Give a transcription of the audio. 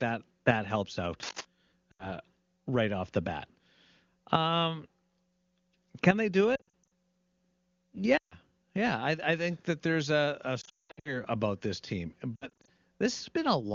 that that helps out uh, right off the bat. Um, can they do it? Yeah, yeah. I, I think that there's a, a swagger about this team, but this has been a